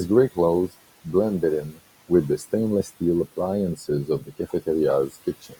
gray clothes blended in with the stainless steel appliances of the cafeteria 's kitchen.